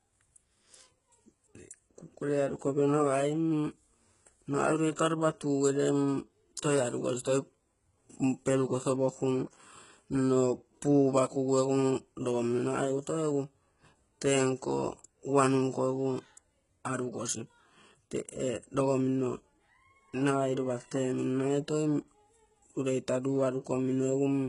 Kukurei arukopio nagai nagai urei taroba tugere toi arukosi toi perugotopoku nno pubakugu egu logomino nagai egi toi egu, tenko wanu nko egu arugosi. Tee logomino, nagai ropa temino toi ureita luu arukomino egu